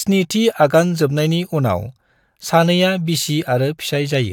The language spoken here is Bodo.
स्निथि आगान जोबनायनि उनाव सानैया बिसि आरो फिसाय जायो।